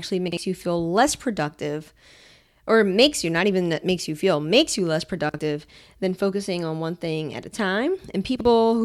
actually makes you feel less productive or makes you not even that makes you feel makes you less productive than focusing on one thing at a time and people who